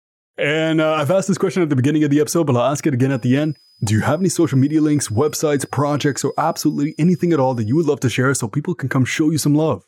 And uh, I've asked this question at the beginning of the episode, but I'll ask it again at the end. Do you have any social media links, websites, projects, or absolutely anything at all that you would love to share so people can come show you some love?